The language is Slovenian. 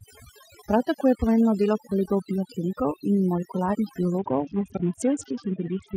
Prav tako je pomembno delo kolegov biokemikov in molekularnih biologov v farmacevtskih in drugih